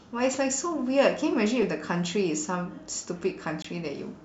but it's like so weird can you imagine if the country is some stupid country that you